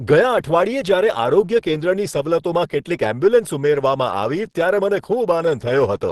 ગયા અઠવાડિયે જ્યારે આરોગ્ય કેન્દ્રની સવલતોમાં કેટલીક એમ્બ્યુલન્સ ઉમેરવામાં આવી ત્યારે મને ખૂબ આનંદ થયો હતો.